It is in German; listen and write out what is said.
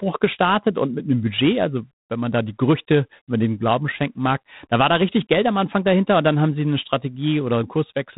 gestartet und mit einem Budget. Also wenn man da die Gerüchte, wenn man den Glauben schenken mag, da war da richtig Geld am Anfang dahinter und dann haben sie eine Strategie oder einen Kurswechsel